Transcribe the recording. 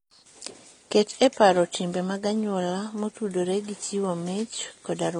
Ket e paro timbe mag anyuola motudore gi chiwo mich koda